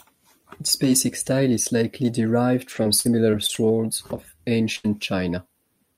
Its basic style is likely derived from similar swords of ancient China.